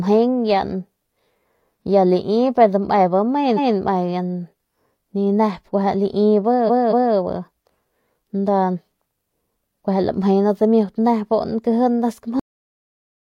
dame bi me ni nep lai bi lamjenat dimiut nep lankji 9 nda skamjiy